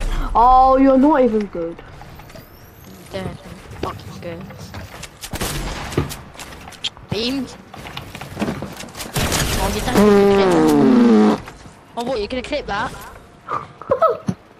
Oh, you're not even good. i dead. fucking good. Beamed. Oh, you're definitely Oh, what? You're gonna clip that?